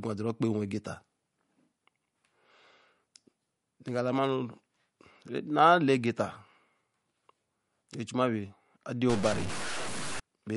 gwā aderɔ kpennwɛ egela, bi mga lamarū nnaa ele geta bee chuma be ade ɔbari bee